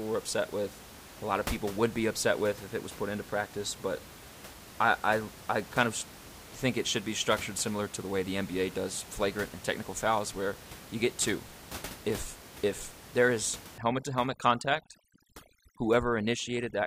were upset with. A lot of people would be upset with if it was put into practice, but I, I, I kind of think it should be structured similar to the way the NBA does flagrant and technical fouls, where you get two. If if there is helmet to helmet contact, whoever initiated that